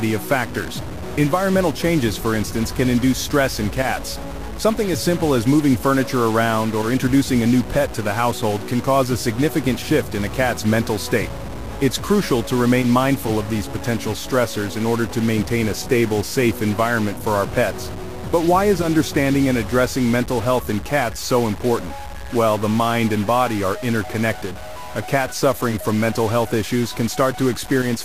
of factors. Environmental changes, for instance, can induce stress in cats. Something as simple as moving furniture around or introducing a new pet to the household can cause a significant shift in a cat's mental state. It's crucial to remain mindful of these potential stressors in order to maintain a stable, safe environment for our pets. But why is understanding and addressing mental health in cats so important? Well, the mind and body are interconnected. A cat suffering from mental health issues can start to experience